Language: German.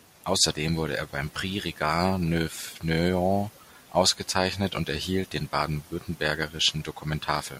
Außerdem wurde er beim "Prix regards neufs-Nyon" ausgezeichnet und erhielt den "Baden Württembergischen Dokumentarfilmpreis".